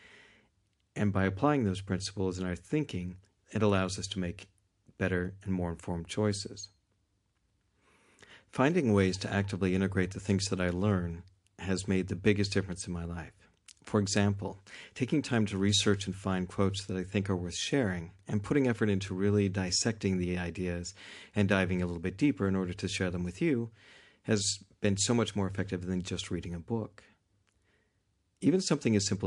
And by applying those principles in our thinking, it allows us to make better and more informed choices. Finding ways to actively integrate the things that I learn has made the biggest difference in my life. For example, taking time to research and find quotes that I think are worth sharing, and putting effort into really dissecting the ideas and diving a little bit deeper in order to share them with you has been so much more effective than just reading a book. Even something as simple